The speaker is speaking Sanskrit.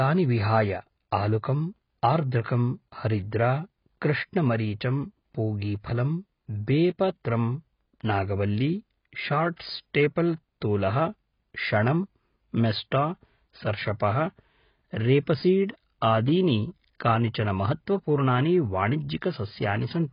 विहाय आलुकम्, आर्द्रकं, हरिद्रा, कृष्णमरिचं, पूगीफलं, बेपत्रम्, नागवल्ली, शार्ट् स्टेपल् तूलः, शणं, मेस्टा, सर्षपः, रेपसीड् आदीनि कानिचन महत्त्वपूर्णानि वाणिज्यिकसस्यानि सन्ति।